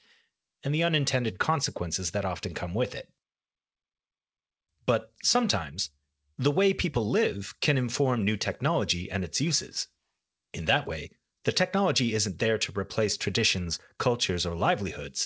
and the unintended consequences that often come with it. But sometimes, the way people live can inform new technology and its uses. In that way, the technology isn't there to replace traditions, cultures, or livelihoods.